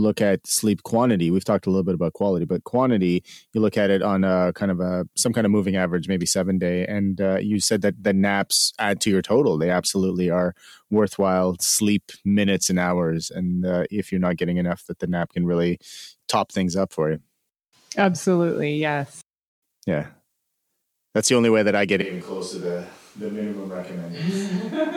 look at sleep quantity we've talked a little bit about quality but quantity you look at it on a kind of a some kind of moving average maybe seven day and uh, you said that the naps add to your total they absolutely are worthwhile sleep minutes and hours and uh, if you're not getting enough that the nap can really top things up for you absolutely yes yeah that's the only way that i get even close to the the minimum recommended